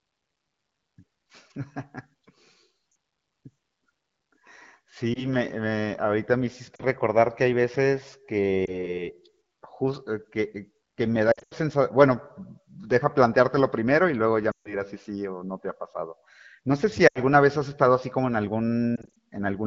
Sí, me, me- ahorita me hiciste recordar que hay veces que, jus- eh, que, que me da esta sensación, bueno, deja planteártelo primero y luego ya dirás si sí o no te ha pasado. No sé si alguna vez has estado así como en algún, en algún